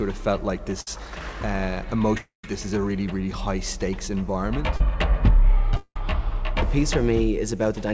of felt like this, uh, emotionally, this is a really, really high stakes environment piece for me is about the